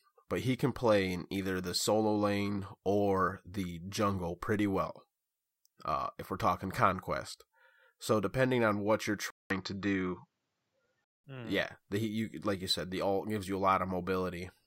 but he can play in either the solo lane or the jungle pretty well. Uh, if we're talking conquest, so depending on what you're trying to do, mm. yeah, the you like you said, the ult gives you a lot of mobility.